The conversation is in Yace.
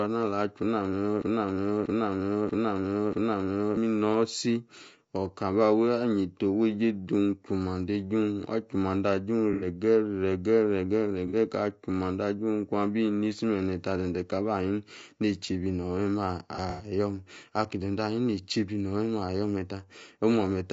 ana ala chu name̱ ino̱si otaba yeta oweje dum chu mande jun re̱ge̱ re̱ge̱ re̱ge̱ re̱ge̱ aka chu mande ajun kwa binisi memeta, zeze ta ba aha ni echebi no̱me̱me̱ aki inze̱ze̱ ahani nechibi na yometa, omuameta